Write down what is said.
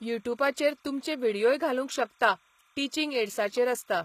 युटुपाचेर तुमचे विडयोय घालूंक शकता, टिचींग एड्साचेर आसता.